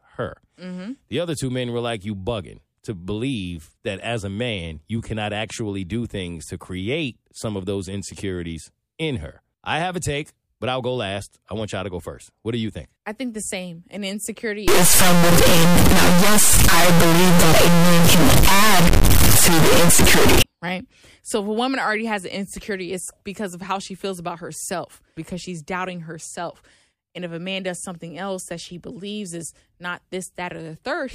her. Mm-hmm. The other two men were like, you bugging to believe that as a man, you cannot actually do things to create some of those insecurities in her. I have a take, but I'll go last. I want y'all to go first. What do you think? I think the same. An insecurity is from within. Now, yes, I believe that a man can add to the insecurity, right? So if a woman already has an insecurity, it's because of how she feels about herself, because she's doubting herself. And if a man does something else that she believes is not this, that, or the third,